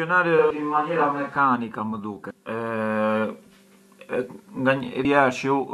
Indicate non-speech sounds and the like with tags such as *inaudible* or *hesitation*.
funcjonar in maniera meccanica më duket, *hesitation* i vjershi u